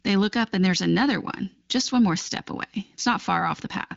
they look up and there's another one, just one more step away. It's not far off the path.